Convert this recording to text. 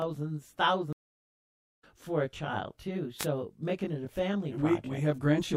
thousands, thousands for a child too. So making it a family and project. We, we have grandchildren,